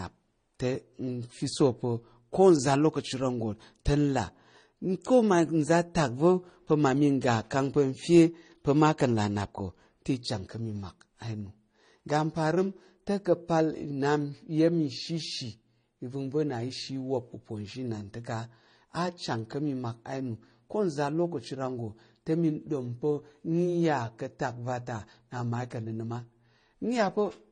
nnap te mi so pa̱ ko nza̱ lokaci ran nggo ma ka là nnap ko te, chang pe kami mak inu lanap ko te kanag pe nfe pa mak la nap ko te achang ka̱ mi mak n ngga mparəm te ka̱ pal nnap iya̱m ishishi ivəngva̱ na ishi i wop uponzhi ta ka̱ aching fe ka̱ mi mak i na ko nza alokaci ran nggo mi ɗom pa̱ nya ka̱ atak vata wa ma ka̱ nənəm a nya pa̱.